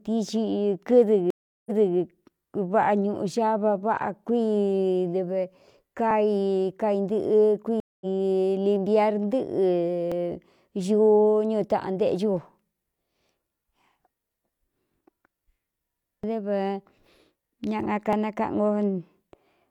kutií xi kɨ́dɨ váꞌa ñuꞌu xava váꞌa kui dɨv kai kaintɨꞌɨ kui liviar ntɨ́ꞌɨ ñuú ñuꞌ taꞌan ntéꞌñú v ñaakanakaꞌan ko